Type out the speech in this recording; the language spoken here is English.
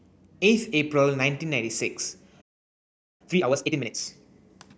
eighth April nineteen ninety six three hours eighteen minutes